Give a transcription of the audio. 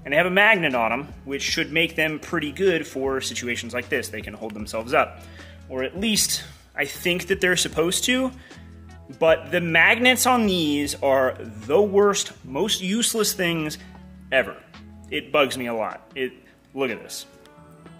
And they have a magnet on them, which should make them pretty good for situations like this. They can hold themselves up. Or at least, I think that they're supposed to, but the magnets on these are the worst, most useless things ever. It bugs me a lot. It, look at this.